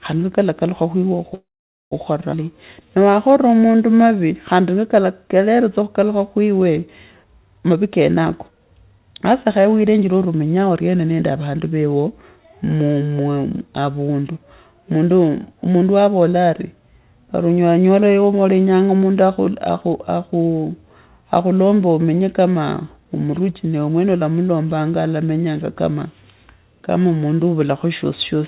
Khandi niko kalakalukha khwiwe ukhere amalei, waakhora muundu mavi mavi kalera khukalukha kowiwe, mavi kenako, hasa. Kenyawilenjara ori omenyaa oriena nende vandu veuoo, muu muu avandu, mundu, mundu avulanga ari onyelawanyola, khunyola mundu umtu akhulombe umenye kama omuvuchi newemwene olamulambaga alamenyanga kama, omundu huvula shosishosi